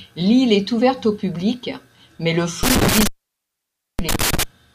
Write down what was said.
L'île est ouverte au public mais le flux